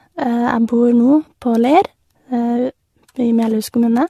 Jeg bor nå på Ler i Melhus kommune.